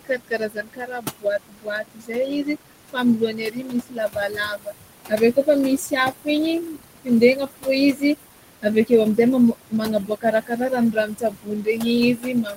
karakarazany kara boatiboaty zay izy fa amy lohany ary misy lavalava aveo kôfa misy afo igny pindegna fô izy aveke aminjay mamo- magnaboaka raha kara ranoranontsavony regny izy mam-